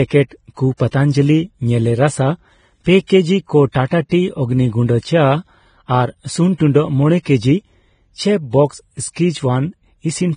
packet ᱠᱩ ᱯᱟᱛᱟᱱᱡᱟᱞᱤ ᱧᱮᱞᱮ ᱨᱟᱥᱟ, ᱯᱮ ᱠᱮᱡᱤ ᱠᱚ ᱴᱟᱴᱟ ᱴᱤ ᱚᱜᱱᱤ ᱜᱩᱰᱟᱹ ᱪᱟ ᱟᱨ ᱥᱩᱱ ᱴᱩᱰᱟᱹᱜ ᱢᱚᱲᱮ ᱠᱮᱡᱤ ᱠᱚ ᱪᱮᱯᱷᱵᱚᱥᱥ ᱥᱠᱤᱡᱣᱟᱱ ᱤᱥᱤᱱ